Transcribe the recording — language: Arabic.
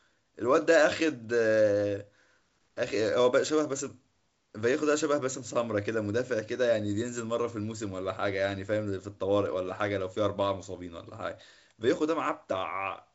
الواد ده اخد آه، اخ هو بقى شبه بس فايخو ده شبه باسم سمرة كده مدافع كده يعني ينزل مرة في الموسم ولا حاجة يعني فاهم في الطوارئ ولا حاجة لو في أربعة مصابين ولا حاجة فايخو ده معاه بتاع